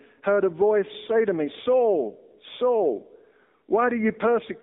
heard a voice say to me, Saul, Saul, why do you persecute